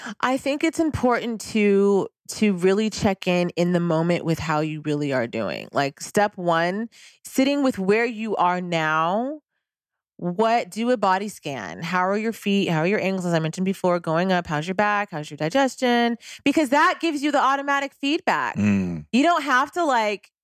I think it's important to to really check in in the moment with how you really are doing. Like step 1, sitting with where you are now, what do a body scan? How are your feet? How are your ankles as I mentioned before going up? How's your back? How's your digestion? Because that gives you the automatic feedback. Mm. You don't have to like